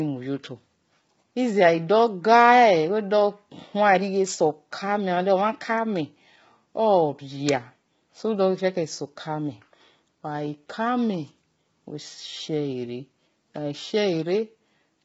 muyotor ize adoga wido-khuan-ni re ghe so kamen ramude omhan kamen oria so wido check-ele so kamen ogha kamem uwi-ghi shie-re